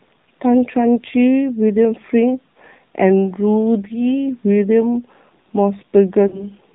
Tan Chuan Jin William Flint and Rudy William Mosbergen